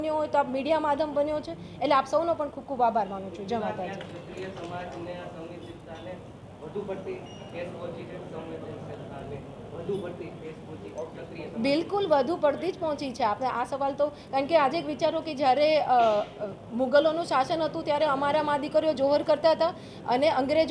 બન્યો હોય તો આ મીડિયા માધ્યમ બન્યો છે એટલે આપ સૌનો પણ ખૂબ ખૂબ આભાર માનું છું જય માતાજી વધુ પડતી બિલકુલ વધુ પડતી જ પહોંચી છે આપણે આ સવાલ તો કારણ કે આજે વિચારો કે જ્યારે મુગલોનું શાસન હતું ત્યારે અમારા મા દીકરીઓ જોહર કરતા હતા અને અંગ્રેજો